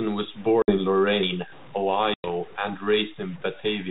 was born Lorain, Ohio and raised in Batavia,